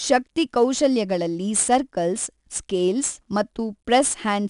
ಶಕ್ತಿ ಕೌಶಲ್ಯಗಳಲ್ಲಿ circles, scales ಮತ್ತು press